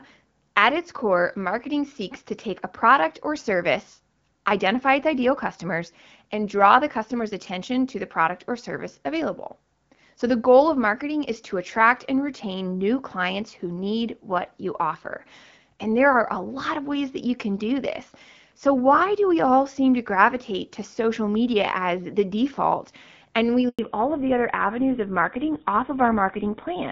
At its core, marketing seeks to take a product or service, identify its ideal customers, and draw the customer's attention to the product or service available. So, the goal of marketing is to attract and retain new clients who need what you offer. And there are a lot of ways that you can do this. So, why do we all seem to gravitate to social media as the default and we leave all of the other avenues of marketing off of our marketing plans?